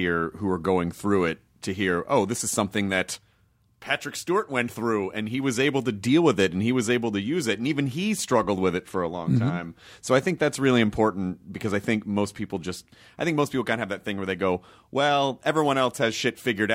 hear who are going through it to hear. Oh, this is something that Patrick Stewart went through and he was able to deal with it and he was able to use it and even he struggled with it for a long mm-hmm. time. So I think that's really important because I think most people just I think most people kind of have that thing where they go, "Well, everyone else has shit figured